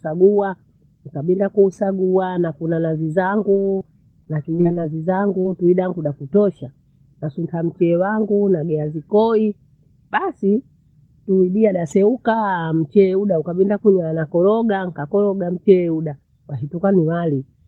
nausagua, nikabinda kuusagua nakuna nazi zangu, nachuja nazi zangu tui dangu dakutosha. Nasunta mchele wangu, nagea vikoi basii iibia daseukaa, mchele uda ukabinda kulea nakoroga, nkakoroga mchele uda kwahikutana wali.